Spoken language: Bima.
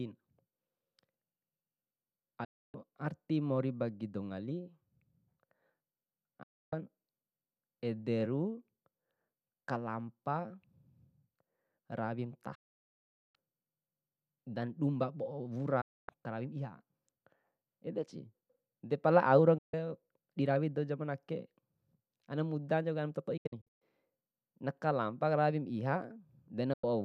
Alumu arti mori bagi dou ngali ruan, ede ru kalampa rawi mataho dan nduba bo'o wura karawim iha. Edeci, depala au ruanke dirawi dou jaman ake, ana muda ncauke ma toi toikere, nakalampa wari ma iha, de na bou